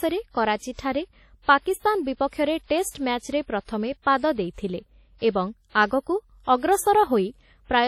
କରାଚିଠାରେ ପାକିସ୍ତାନ ବିପକ୍ଷରେ ଟେଷ୍ଟ୍‌ ମ୍ୟାଚ୍‌ରେ ପ୍ରଥମେ ପାଦ ଦେଇଥିଲେ ଏବଂ ଆଗକୁ ଅଗ୍ରସର ହୋଇ, ପ୍ରାୟ